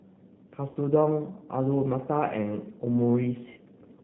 Katsudon Alu Matar and Omurice